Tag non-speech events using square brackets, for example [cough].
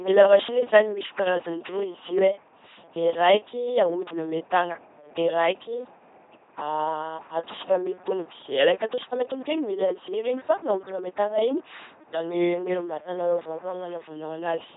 gne lamasina io zany misy karazany roy izy io, e raiky ahodigny ame tagna, da e raiky, [hesitation] atosoky ame tomboky, e raiky atosoky ame tomboky igny mila ziro igny, fa gn'ahodiny ame tagna igny da gne gn'herim-batanao avao gn'hanovanao an'azy,